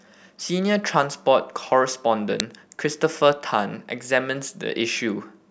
senior transport correspondent Christopher Tan examines the issue